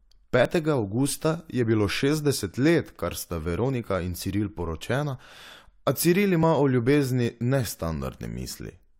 Petega avgusta je bilo šestdeset let, kar sta Veronika in Ciril poročena, a Ciril ima o ljubezni nestandardne misli.